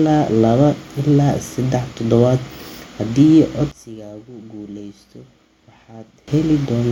ilaa laba ilaa saddex toddobaad. Haddii codsigaagu guuleysto, waxaad heli